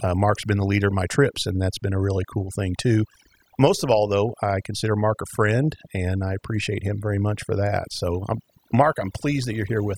uh, Mark's been the leader of my trips, and that's been a really cool thing too. Most of all, though, I consider Mark a friend, and I appreciate him very much for that. So, I'm, Mark, I'm pleased that you're here with